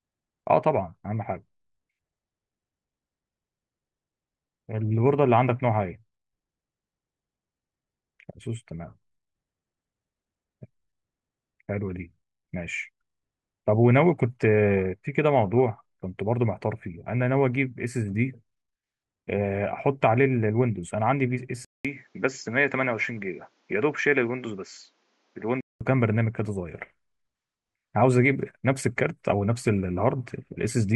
اه طبعا اهم حاجه البورده اللي عندك نوعها ايه اسوس تمام حلوه دي ماشي طب وناوي كنت آه، في كده موضوع كنت برضو محتار فيه انا ناوي اجيب اس اس دي احط عليه ال- الويندوز انا عندي اس اس دي بس 128 جيجا يا دوب شايل الويندوز بس الويندوز وكام برنامج كده صغير عاوز اجيب نفس الكارت او نفس ال- الهارد الاس اس دي